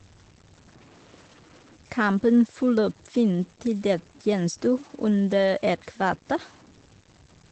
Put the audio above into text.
Kampen forløp fint til det gjensto under et kvarter.